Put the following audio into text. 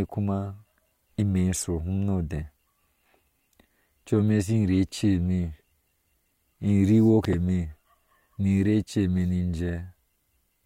kuma ime shohum ni odee, ocu eme shi rii eceme irii woke eme, ni rii eceme ini jɛɛ